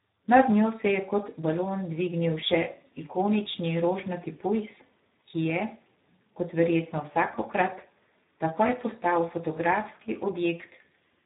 Nad njo se je kot balon dvignil še ikonični rožnati pujs, ki je, kot verjetno vsakokrat, takoj postal fotografski objekt